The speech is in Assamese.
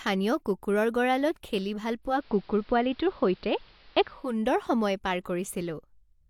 স্থানীয় কুকুৰৰ গঁৰালত খেলি ভাল পোৱা কুকুৰ পোৱালিটোৰ সৈতে এক সুন্দৰ সময় পাৰ কৰিছিলোঁ।